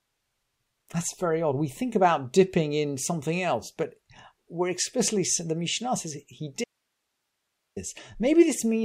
That's very odd. We think about dipping in something else, but we're explicitly the Mishnah says he dips lettuce. Maybe this means